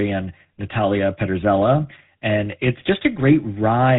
Natalia Petrzela. And it's just a great ride